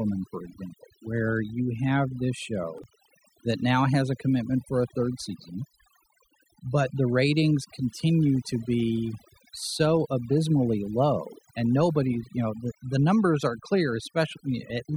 for example, where you have this show that now has a commitment for a third season, but the ratings continue to be so abysmally low, and nobody's you know the the numbers are clear, especially at